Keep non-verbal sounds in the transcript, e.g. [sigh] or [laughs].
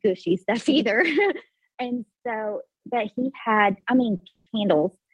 gushy stuff [laughs] either and so but he had i mean candles